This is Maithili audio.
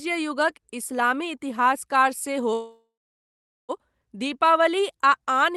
युगक इस्लामी इतिहासकार सेहो दीपावली आ आन